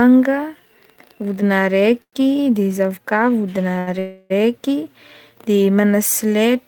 manga vodiny araiky, zavoka vodiny araiky, magnasilaitry